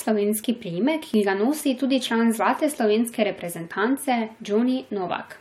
slovenski priimek, ki ga nosi tudi član zlate slovenske reprezentance Džoni Novak.